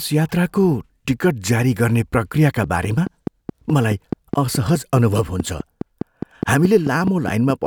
बसयात्राको ticket जारी गर्ने प्रक्रियाका बारेमा मलाई असहज अनुभव हुन्छ, हामीले लामो लाइनमा